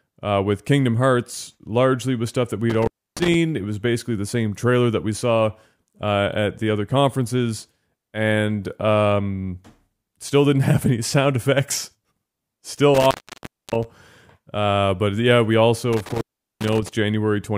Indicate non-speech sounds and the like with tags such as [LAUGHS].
uh, with Kingdom Hearts, largely with stuff that we had seen. It was basically the same trailer that we saw uh, at the other conferences, and um, still didn't [LAUGHS] have any sound effects. Still Uh, but yeah, we also, January